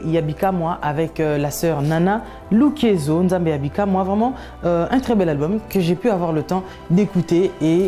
Moi avec euh, la sœur Nana Lukezo. Nzambe Moi, vraiment un très bel album que j'ai pu avoir le temps d'écouter et